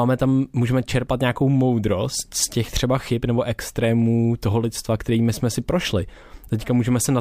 máme tam, můžeme čerpat nějakou moudrost z těch třeba chyb nebo extrémů toho lidstva, kterými jsme si prošli teďka můžeme se na